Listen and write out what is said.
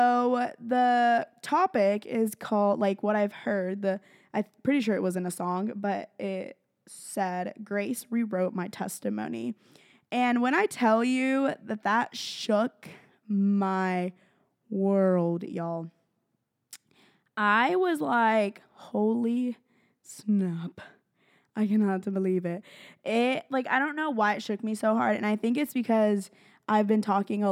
So, the topic is called like what I've heard, the I'm pretty sure it wasn't a song, but it said Grace rewrote my testimony. And when I tell you that that shook my world, y'all. I was like, holy snap. I cannot believe it. It like I don't know why it shook me so hard and I think it's because I've been talking a